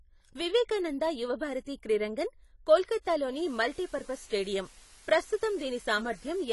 వివేకానంద యువ భారతి క్రిరంగన్, కోల్కతాలోని multipurpose stadium, ప్రస్తుతం దీని సామర్థ్యం